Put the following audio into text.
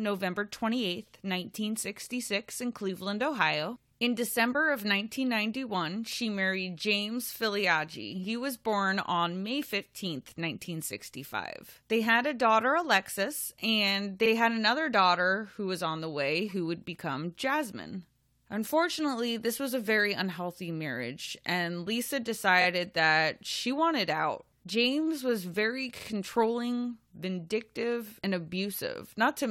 November 28, 1966, in Cleveland, Ohio. In December of 1991, she married James Filiaggi. He was born on May 15, 1965. They had a daughter, Alexis, and they had another daughter who was on the way who would become Jasmine. Unfortunately, this was a very unhealthy marriage, and Lisa decided that she wanted out. James was very controlling, vindictive, and abusive, not to